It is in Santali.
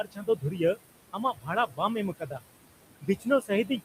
ᱪᱟᱸᱫᱚ ᱫᱷᱩᱨᱤᱭᱟᱹ ᱟᱢᱟᱜ ᱵᱷᱟᱲᱟ ᱵᱟᱢ ᱮᱢᱟᱠᱟᱫᱟ ? ᱵᱤᱪᱷᱱᱟᱹᱣ ᱥᱟᱹᱦᱤᱫᱤᱧ ᱠᱷᱚᱡ